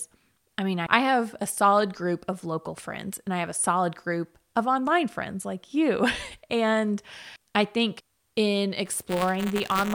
I mean, I have a solid group of local friends and I have a solid group of online friends like you. And I think in exploring the online